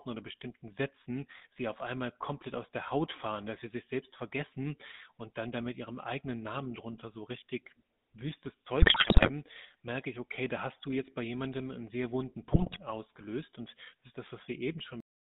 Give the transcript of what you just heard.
oder bestimmten Sätzen sie auf einmal komplett aus der Haut fahren, dass sie sich selbst vergessen und dann damit ihrem eigenen Namen drunter so richtig wüstes Zeug schreiben, merke ich, okay, da hast du jetzt bei jemandem einen sehr wunden Punkt ausgelöst. Und das ist das, was wir eben schon besprochen